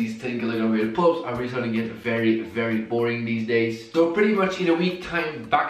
these 10 kilogram weighted pull-ups are really starting to get very very boring these days so pretty much in a week time back